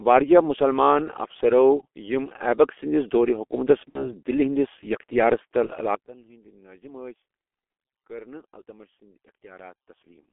وارِیاہ مسلمان افسرو، یِم ایبک سندِس دورِ حکوٗمتس دلہِ ہِندِس یختیارس تل علاقن ہٕنٛدۍ نٲضِم ٲسۍ، کٔر نہٕ التمش سندۍ یختیارات تسلیم ۔